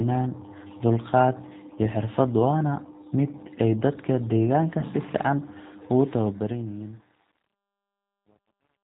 dulqaad, iyo xirfad, waana mid ay dadka deegaanka si fiican ugu tababaran yihiin. Goosashada